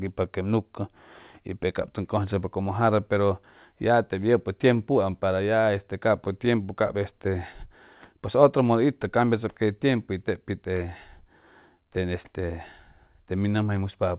paquem nucʉ y pe cap tʉn cʉnʉsechʉcpa como jarra pero ya tep yʉpʉ tiempuam para ya este capʉ tiempu cap este pues otro modo itʉ cambiachʉcʉ ye tiempu y tep pi te ten este te min nʉmjaymuspapʉ